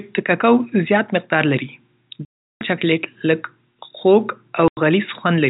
د کوکوا زیات مقدار لري. چاکلیټ لږ خوږ او غلیظ خوند